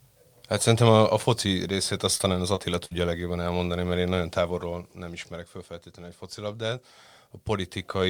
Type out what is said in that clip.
Hát szerintem a, a foci részét azt talán az Attila tudja legjobban elmondani, mert én nagyon távolról nem ismerek föl egy focilabdát, a politikai